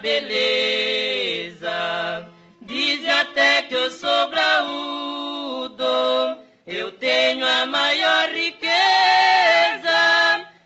beleza. Dizem até que eu sou braúdo. Eu tenho a maior riqueza,